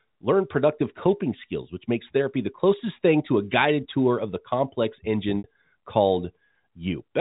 learn productive coping skills, which makes therapy the closest thing to a guided tour of the complex engine called you.